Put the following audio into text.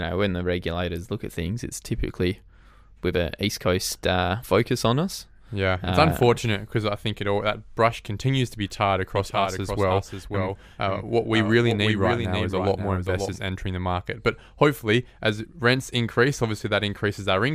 know, when the regulators look at things, it's typically with an East Coast uh, focus on us yeah, it's uh, unfortunate because I think it all that brush continues to be tarred across us as well. And uh, what we really need right now is a lot more investors entering the market. But hopefully, as rents increase, obviously that increases our